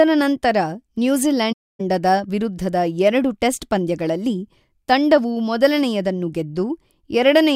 ನಂತರ, ನ್ಯೂಜಿಲೆಂಡ್ ತಂಡದ ವಿರುದ್ಧದ ಎರಡು ಟೆಸ್ಟ್ ಪಂದ್ಯಗಳಲ್ಲಿ, ತಂಡವು ಮೊದಲನೆಯದನ್ನು ಗೆದ್ದು,